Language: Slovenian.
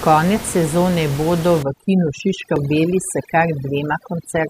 konec sezone bodo v Kinu Šiška poskrbeli s kar dvema koncertoma.